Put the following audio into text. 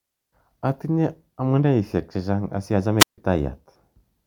Atinye amuneiayek che chang' asiachame Kiptaiyat.